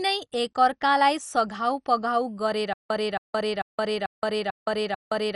नै एकाअर्काकलाई सघाउपघाउ गरेर